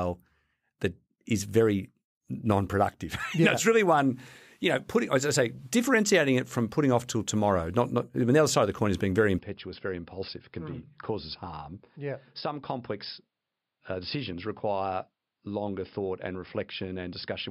that is very non-productive. Yeah. you know, it's really one, you know, putting as I say, differentiating it from putting off till tomorrow. Not, not I mean, the other side of the coin is being very impetuous, very impulsive can mm. be hmm. causes harm. Yeah. Some complex uh, decisions require longer thought and reflection and discussion